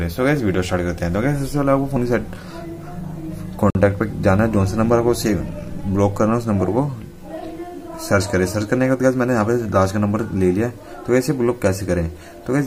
so guys video start करते हैं तो गाइज सबसे पहले आपको फोन सेट कॉन्टैक्ट पर जाना है जो सा नंबर आपको सेव ब्लॉक करना है उस नंबर को सर्च करें सर्च करने के बाद गैस मैंने यहाँ पे लास्ट का नंबर ले लिया तो कैसे ब्लॉक कैसे करें तो गैस